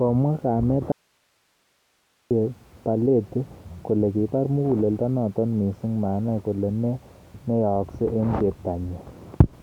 Komwa kamet Barlett kole kibar muguleldo noto missing manai kole ne neyaaksin chebtanyi